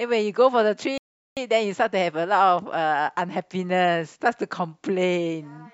and when you go for the trip then you start to have a lot of uh unhappiness start to complain